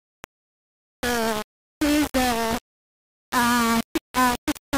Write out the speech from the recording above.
So, she is the uh, uh, sister